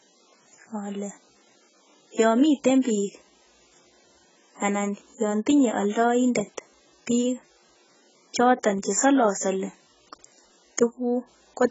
ole yon miten biik anan yon tinye oldoindet biik choton che solosoli tuguk